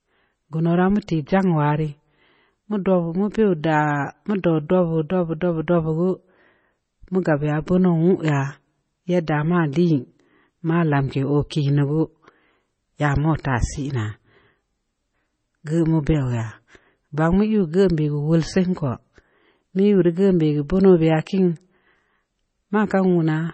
gonoramwa tə ndzan wa rə mudoo mupə oda'a mudoo-doo-doo-do'o-do'o bugue mukab ya'a buno wa ya'a-ya dama də ma lamki o kinə gue ya mota sii na geu mubə wuga'a ba mu yu geu bə yu wul siin kwa mə wuraguo bəgeu bunu biyakiin makan wana